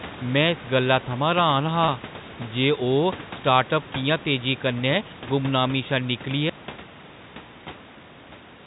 में इस गल्ला थमां र्‌हान हा जे ओह् स्टार्टअप किʼयां तेजी कन्नै गुमनामी शा निकलियै